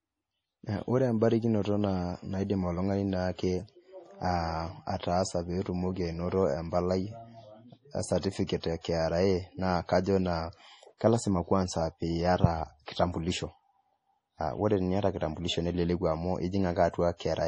Wore embarakinoto naidim oltungani naake ataasa pee itumoki ainoto empalai e certificate e kra naa , kajo naa kelasima kwanza pee iata kitambulisho. Wore teniata kitambilisho neleleku amu ijing ake atua kra